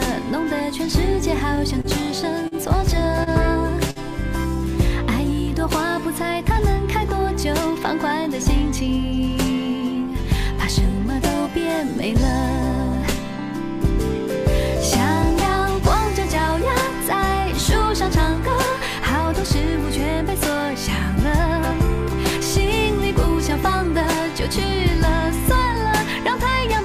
弄得全世界好像只剩挫折。爱一朵花，不猜它能开多久，放宽的心情。